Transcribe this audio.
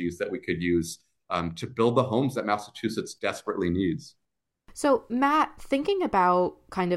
that we could use um, to build the homes that Massachusetts desperately needs. So, Matt, thinking about kind